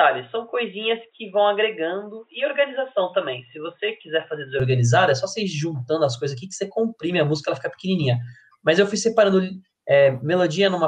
detalhes? São coisinhas que vão agregando e organização também. Se você quiser fazer desorganizado, é só você ir juntando as coisas aqui que você comprime a música, ela fica pequenininha. Mas eu fui separando é, melodia numa,